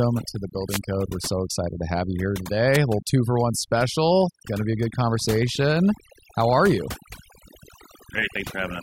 to the Building Code. We're so excited to have you here today. A little two for one special. It's going to be a good conversation. How are you? Great. Thanks for having